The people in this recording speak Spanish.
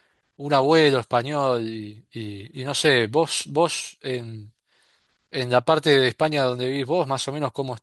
un abuelo español y, y, y no sé, vos, vos en, en la parte de España donde vivís vos, más o menos, ¿cómo